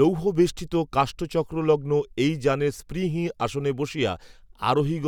লৌহবেষ্টিত কাষ্ঠচক্রলগ্ন, এই যানের, স্প্রিংহীন আসনে বসিয়া, আরোহীগণের,